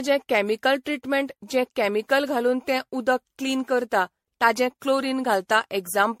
जें chemical treatment जें chemical घालून तें उदक क्लीन करता, ताजें क्लोरीन घालता एग्जाम्पल